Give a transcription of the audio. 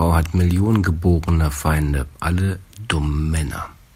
hat Millionen geborener Feinde: alle dummen Männer.